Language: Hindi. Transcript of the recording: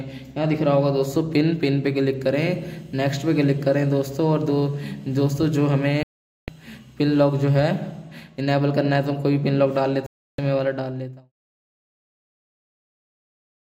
यहाँ दिख रहा होगा दोस्तों पिन पिन पे क्लिक करें नेक्स्ट पे क्लिक करें दोस्तों और दो दोस्तों जो हमें पिन लॉक जो है इनेबल करना है तो हम कोई भी पिन लॉक डाल लेते मैं वाला डाल लेता हूँ नेक्स्ट कर दीजिए और ये वाला